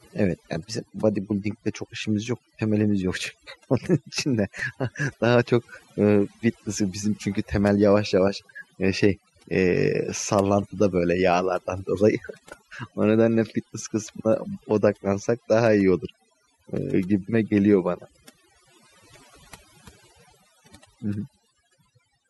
evet yani bizim bodybuilding'de çok işimiz yok. Temelimiz yok çünkü. Onun için de daha çok e, fitness'ı bizim çünkü temel yavaş yavaş e, şey e, sallantıda böyle yağlardan dolayı. O nedenle fitness kısmına odaklansak daha iyi olur e, gibime geliyor bana. Hı hı.